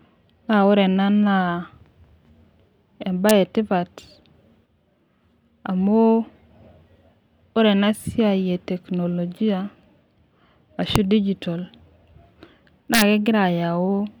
naa ore ena naa embaye etipat, amu ore ena siai e teknolojia ashu e dijitol, naake egira ayau